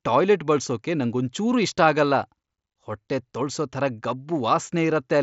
toilet ಬಳ್ಸೋಕೆ ನಂಗೊಂಚೂರೂ ಇಷ್ಟ ಆಗಲ್ಲ.. ಹೊಟ್ಟೆ ತೊಳ್ಸೋ ಥರ ಗಬ್ಬು ವಾಸ್ನೆ ಇರತ್ತೆ